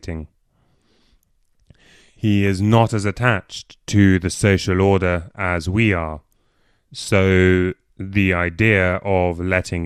He is not as attached to the social order as we are, so the idea of letting